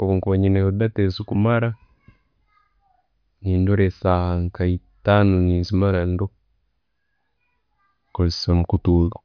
Obwenkuba niina data ezikumara, nindora esaaha nka'etaano nenzimara ndoho, nkozesa omukutu ogwo.